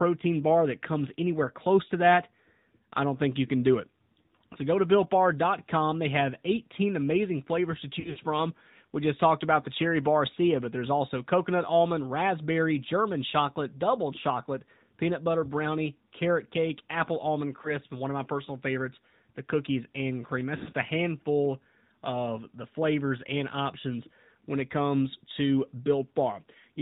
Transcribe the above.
protein bar that comes anywhere close to that. I don't think you can do it. So go to builtbar.com. They have 18 amazing flavors to choose from. We just talked about the cherry barcia, but there's also coconut almond, raspberry, German chocolate, double chocolate, peanut butter brownie, carrot cake, apple almond crisp, and one of my personal favorites, the cookies and cream. That's just a handful of the flavors and options when it comes to Built Bar.